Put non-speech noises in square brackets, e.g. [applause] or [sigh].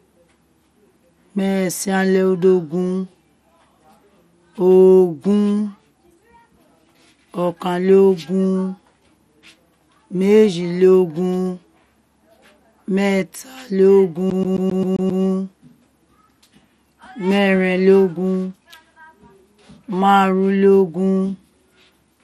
[noise] meẹsan-le-erudogun, ogun [noise] ọkan-le-ogun méèji-le-ogun [noise] meeta-le-ogun [noise] meeren-le-ogun máàru-le-ogun